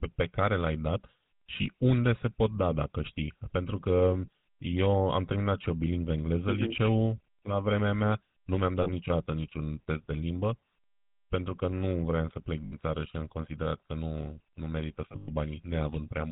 pe, pe care l-ai dat și unde se pot da dacă știi. Pentru că eu am terminat și o bilingvă engleză mm-hmm. liceu la vremea mea nu mi-am dat niciodată niciun test de limbă, pentru că nu vreau să plec din țară și am considerat că nu, nu merită să dau banii, neavând prea